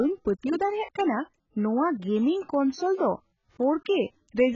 ᱵᱟᱹᱧ ᱯᱟᱹᱛᱭᱟᱹᱣ ᱫᱟᱲᱮᱭᱟᱜ ᱠᱟᱱᱟ ᱱᱚᱶᱟ ᱜᱮᱢᱤᱝ ᱠᱚᱱᱥᱳᱞ ᱫᱚ ᱔ᱠᱮ